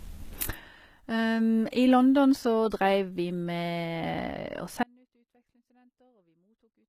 I London så dreiv vi med å sende